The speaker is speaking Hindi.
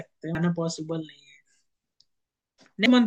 सकते हैं जाना पॉसिबल नहीं है मंथ